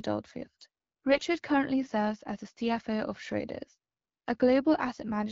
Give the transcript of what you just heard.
Oldfield. Richard currently serves as the CFO of Schroders, a global asset